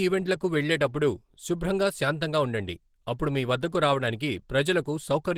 ఈవెంట్లకు వెళ్ళేటప్పుడు శుభ్రంగా శాంతంగా ఉండండి అప్పుడు మీవద్దకు రావడానికి ప్రజలకు సౌకర్యంగా